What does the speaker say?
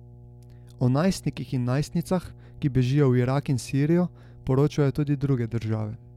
O najstnikih in najstnicah, ki bežijo v Irak in Sirijo, poročajo tudi druge države.